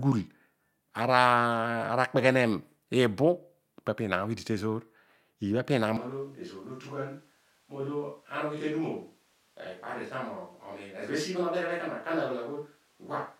dughul ara kpeghenem iba ibha pinaam olo idi tezoor olo ezor no tughan olo ana ughi tedum o okpario zina momiin ezobho esiibha noeghe